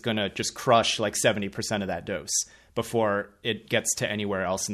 going to just crush like 70% of that dose before it gets to anywhere else in